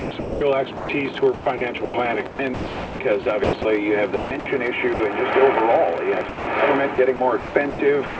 some real expertise to her financial planning. And this is because, obviously, you have the pension issue and just overall, you have government getting more expensive,